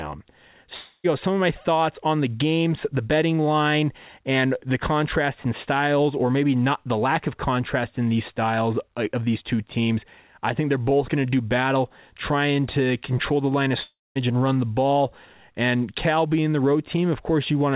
down. So go. Some of my thoughts on the games, the betting line, and the contrast in styles, or maybe not the lack of contrast in these styles uh, of these two teams. I think they're both going to do battle, trying to control the line of scrimmage and run the ball. And Cal being the road team, of course, you want